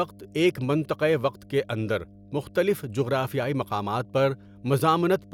وقت ایک منطقۂ وقت کے اندر مختلف جغرافیائی مقامات پر مزامنت